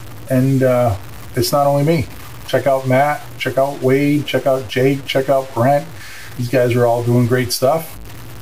And uh, it's not only me. Check out Matt. Check out Wade. Check out Jake. Check out Brent. These guys are all doing great stuff.